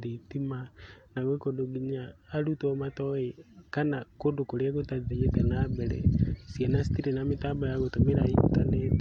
thitima na gwĩ kũndũ nginya arutwo matoĩ, kana kũndũ kũrĩa gũtathiĩte na mbere, ciana citirĩ na mĩtambo ya gũtũmĩra intaneti,